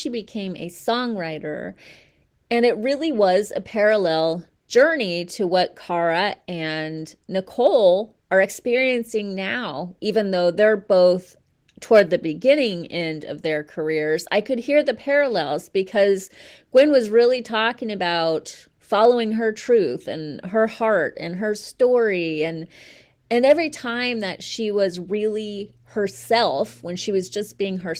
became a songwriter. And it really was a parallel journey to what Cara and Nicole are experiencing now, even though they're both toward the beginning end of their careers. I could hear the parallels because Gwen was really talking about following her truth and her heart and her story and and every time that she was really herself when she was just being